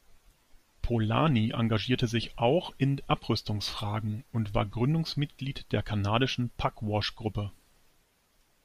Polanyi engagierte sich auch in Abrüstungsfragen und war Gründungsmitglied der kanadischen Pugwash-Gruppe.